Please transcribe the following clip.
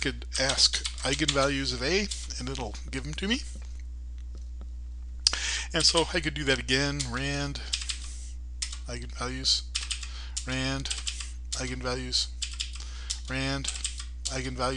could ask eigenvalues of A, and it'll give them to me. And so I could do that again, rand, eigenvalues rand eigenvalues rand eigenvalues